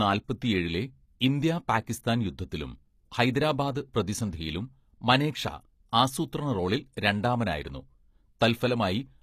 നാല്പത്തിഏഴിലെ India Pakistan യുദ്ധത്തിലും ഹൈദരാബാദ് പ്രതിസന്ധിയിലും മനേക്ഷാ ആസൂത്രണ റോളിൽ രണ്ടാമനായിരുന്നു, തൽഫലമായി,